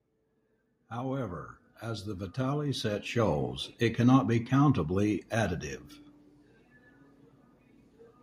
However, as the Vitali set shows, it cannot be countably additive.